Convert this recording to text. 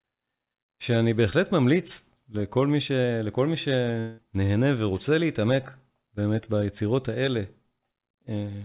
שאני בהחלט ממליץ לכל מי, ש, לכל מי שנהנה ורוצה להתעמק באמת ביצירות האלה, אה,